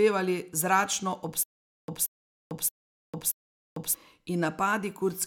prispevali zračno in napadi kurdskih